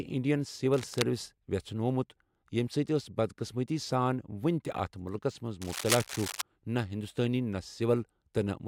Indian civil service وژھناومُت، 'یٔمہِ سۭتۍ أس بَدقٕسمٕتی سان وُنہِ تہِ اتھ مُلکسَ منٛز مُبتَلا چھُ، نہ ہندوسٲنی، نہ سول، تہٕ نہ